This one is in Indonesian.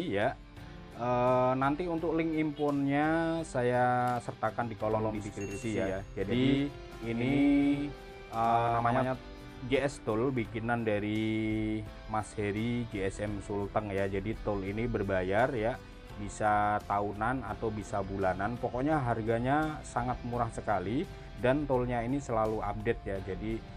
ya uh, nanti untuk link imponnya saya sertakan di kolom deskripsi ya jadi ini uh, namanya GS Tool bikinan dari Mas Heri GSM Sulteng ya jadi tool ini berbayar ya bisa tahunan atau bisa bulanan pokoknya harganya sangat murah sekali dan toolnya ini selalu update ya jadi